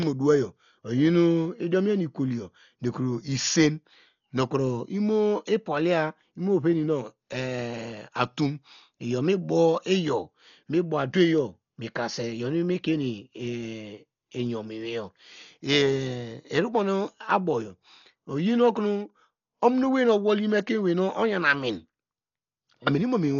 mudowayo iyinu idiom enuikoliyo nuisen nukro imo ipoliye atum iyor inumi bow udoyo mikrase iyonu nukkieni oyi, irobono aboyo iyenu kono omimowe no owol yimu ekein ewai oyan amin amin imo mo iwei